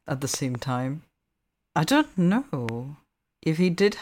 At the same time, I don't know. If he did